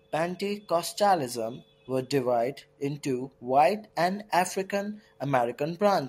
Pentecostalism would divide into white and African-American